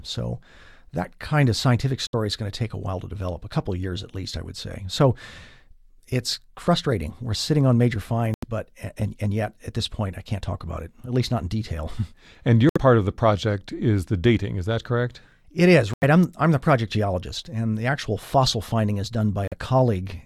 So that kind of scientific story is going to take a while to develop, a couple of years at least, I would say. So it's frustrating. We're sitting on major fines, but and and yet at this point I can't talk about it, at least not in detail. and your part of the project is the dating, is that correct? It is right. I'm I'm the project geologist, and the actual fossil finding is done by colleague,